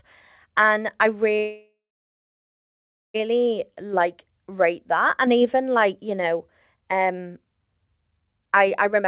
And I really like rate that and even like, you know, um I I remember